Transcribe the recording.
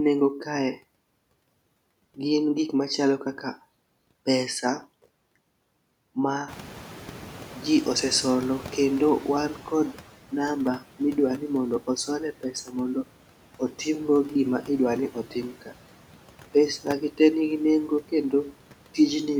nengo kae gin gik machalo kaka pesa ma jii osesolo kendo wan kod namba midwani mondo oso ne pesa mondo otim go gima idwani otim ka. Pesa gite nigi nengo kendo tijni